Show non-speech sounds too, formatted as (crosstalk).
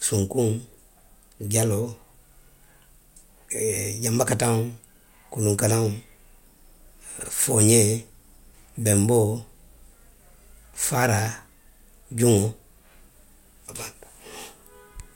sunkuŋo. jaloo, (hesitation) janbakataŋo, kulunkalaŋo, fooňee, benboo, faaraa. juŋo, a banta.